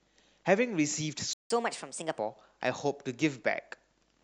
having received so much from Singapore I hope to give back